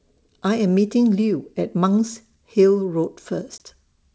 I Am meeting Lew At Monk's Hill Road First